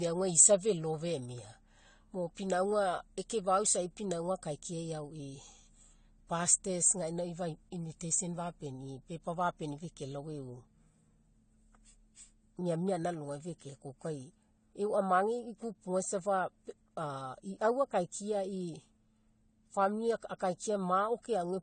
isa felo femia. Mo pinauga ekeefa'au isai pinauga akaikiai auii, pastors gainai paper fapenii invitation fapenii paper fapenii fekelao e'u miamia gaina alogai fekekoko, e'u amage ikupuga safa iau akaikiaii famili mao keague